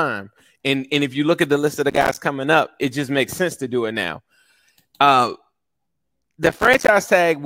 time. And and if you look at the list of the guys coming up, it just makes sense to do it now. Uh, the franchise tag will